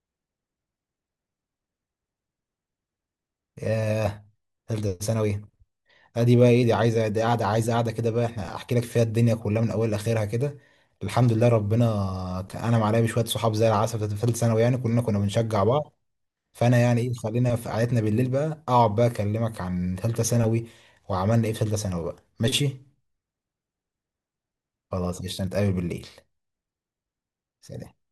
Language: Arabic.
ياه ثالثه ثانوي ادي بقى ايه دي عايزه دي قاعده عايزه قاعده كده بقى احنا احكي لك فيها الدنيا كلها من اول لاخرها كده الحمد لله ربنا انعم عليا بشويه صحاب زي العسل في ثالثه ثانوي يعني كلنا كنا بنشجع بعض فانا يعني ايه خلينا في قعدتنا بالليل بقى اقعد بقى اكلمك عن ثالثه ثانوي وعملنا ايه في ثالثه ثانوي بقى ماشي خلاص قشطه نتقابل بالليل سلام